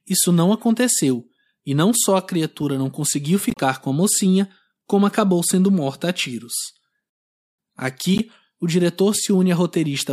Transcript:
isso não aconteceu, e não só a criatura não conseguiu ficar com a mocinha, como acabou sendo morta a tiros. Aqui, o diretor se une à roteirista